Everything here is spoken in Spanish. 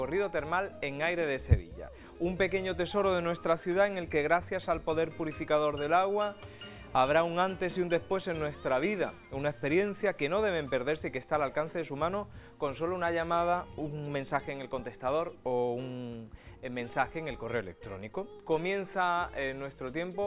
recorrido termal en aire de Sevilla. Un pequeño tesoro de nuestra ciudad en el que gracias al poder purificador del agua habrá un antes y un después en nuestra vida, una experiencia que no deben perderse y que está al alcance de su mano con solo una llamada, un mensaje en el contestador o un eh, mensaje en el correo electrónico. Comienza eh, nuestro tiempo,